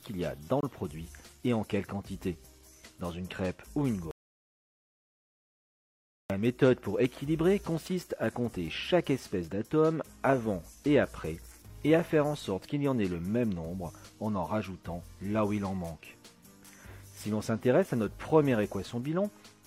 qu'il y a dans le produit et en quelle quantité. Dans une crêpe ou une gaufre, La méthode pour équilibrer consiste à compter chaque espèce d'atome avant et après et à faire en sorte qu'il y en ait le même nombre en en rajoutant là où il en manque. Si l'on s'intéresse à notre première équation bilan,